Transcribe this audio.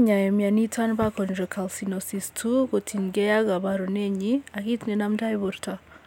Kinyoe mioni iton po chondrocalcinosis 2 kotien ke ag koporunenyin ak kit ne nomdo porto.